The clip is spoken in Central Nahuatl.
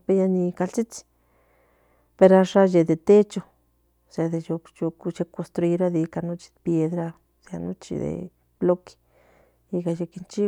ni clatsitsin de costriirua de pierda bloq icon